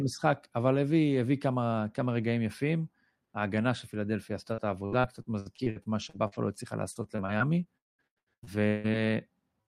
משחק, אבל הביא, הביא כמה, כמה רגעים יפים. ההגנה של פילדלפיה עשתה את העבודה, קצת מזכיר את מה שבאפלו הצליחה לעשות למיאמי. ואורי,